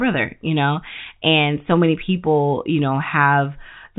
brother you know and so many people you know have